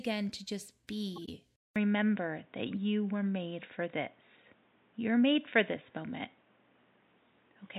again to just be and remember that you were made for this. You're made for this moment.